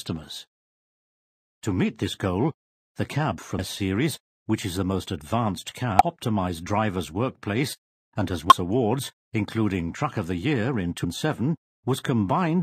customers. To meet this goal, the cab from series which is the most advanced cab optimized driver's workplace and has awards, including Truck of the Year in 2007, was combined